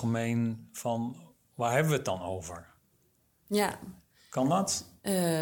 algemeen van waar hebben we het dan over? Ja. Kan dat? Eh,